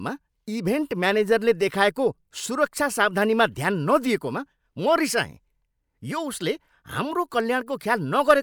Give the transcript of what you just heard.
Event म्यानेजरले देखाएको सुरक्षा सावधानीमा ध्यान नदिएकोमा म रिसाएँ। यो उसले हाम्रो कल्याणको ख्याल नगरेको